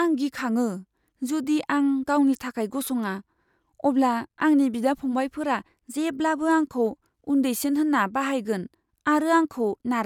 आं गिखाङो! जुदि आं गावनि थाखाय गसङा, अब्ला आंनि बिदा फंबायफोरा जेब्लाबो आंखौ उन्दैसिन होनना बाहायगोन आरो आंखौ